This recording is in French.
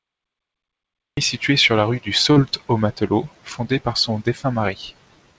située sur la rue du Sault-au-Matelot fondée par son défunt mari.